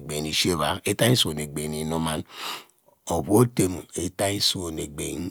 egbany nu siyeva, itany suwon, nu egbany nu inuman, ovu ote mu itany suwon nu egbany nu ovu,